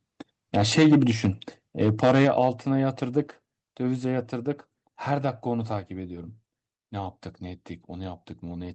Yani şey gibi düşün. E, parayı altına yatırdık, dövize yatırdık. Her dakika onu takip ediyorum. Ne yaptık, ne ettik, onu yaptık mı, onu